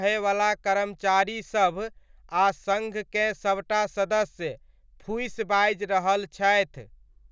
रहयवला कर्मचारीसभ आ सङ्घकेँ सबटा सदस्य, फूसि बाजि रहल छथि।